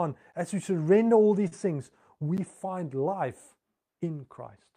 on. As we surrender all these things, we find life in Christ.